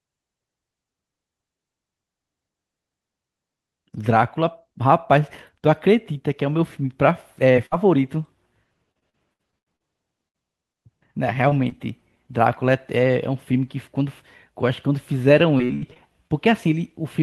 Drácula, rapaz, tu acredita que é o meu filme pra, é, favorito? Né, realmente, Drácula é, é- é um filme que quando, eu acho que quando fizeram ele, porque assim, ele- o filme